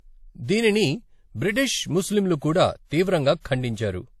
దీనిని బ్రిటిష్ ముస్లింలు కూడా తీవ్రంగా ఖండించారు.